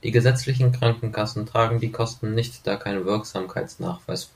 Die gesetzlichen Krankenkassen tragen die Kosten nicht, da kein Wirksamkeitsnachweis